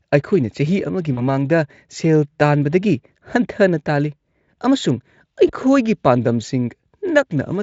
ꯑꯩꯈꯣꯏꯅ ꯆꯍꯤ ꯑꯃꯒꯤ ꯃꯃꯥꯡꯗ ꯁꯦꯜ ꯇꯥꯟꯕꯗꯒꯤ ꯍꯟꯊꯅ ꯇꯥꯜꯂꯤ, ꯑꯃꯁꯨꯡ ꯑꯩꯈꯣꯏꯒꯤ ꯄꯥꯟꯗꯝꯁꯤꯡ ꯅꯛꯅ ꯑꯃꯠꯇ